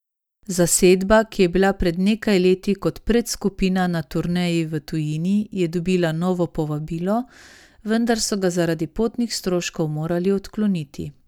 Zasedba, ki je bila pred nekaj leti kot predskupina na turneji v tujini, je dobila novo povabilo, vendar so ga zaradi potnih stroškov morali odkloniti.